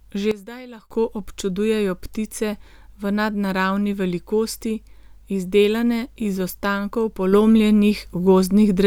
Že zdaj lahko občudujejo ptice v nadnaravni velikosti, izdelane iz ostankov polomljenih gozdnih